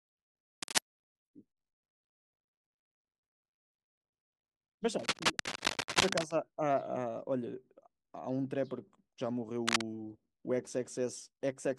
Mas sabe? Por acaso, há, há- há- olha, há um trapper que já morreu, o, o XXS, XXX